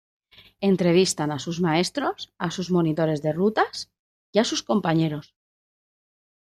Entrevistan a sus maestros, a sus monitores de rutas y a sus compañeros.